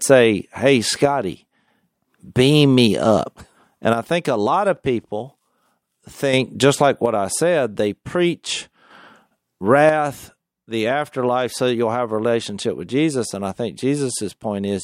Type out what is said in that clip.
say, "Hey, Scotty, beam me up." And I think a lot of people think just like what I said. They preach wrath, the afterlife, so you'll have a relationship with Jesus. And I think Jesus's point is